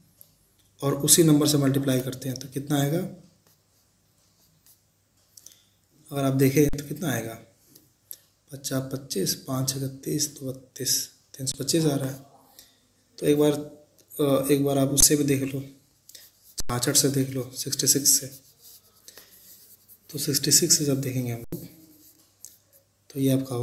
और उसी नंबर से मल्टीप्लाई करते हैं तो कितना आएगा अगर आप देखें तो कितना आएगा पचास पच्चीस पाँच इकतीस तो बत्तीस तीन सौ पच्चीस आ रहा है तो एक बार एक बार आप उससे भी देख लो छाछठ से देख लो सिक्सटी सिक्स से तो सिक्सटी सिक्स से जब देखेंगे हम लोग तो ये आपका